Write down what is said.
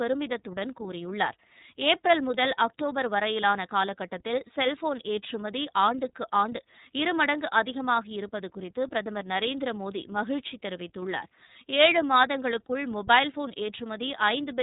பெருமிதத்துடன் கூறியுள்ளார் ஏப்ரல் முதல் அக்டோபர் வரையிலான காலகட்டத்தில் செல்போன் ஏற்றுமதி ஆண்டுக்கு ஆண்டு இருமடங்கு அதிகமாகி இருப்பது குறித்து பிரதமர் நரேந்திர மோடி மகிழ்ச்சி தெரிவித்துள்ளார் ஏழு மாதங்களுக்குள் மொபைல் போன் ஏற்றுமதி ஐந்து